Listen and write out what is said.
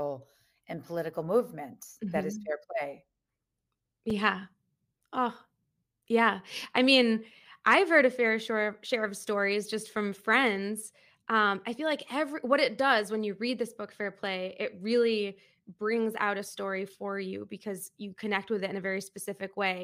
and political movement mm-hmm. that is mm-hmm. fair play. Yeah. Oh, yeah. I mean, I've heard a fair share, share of stories just from friends. Um, I feel like every what it does when you read this book, Fair Play, it really brings out a story for you because you connect with it in a very specific way.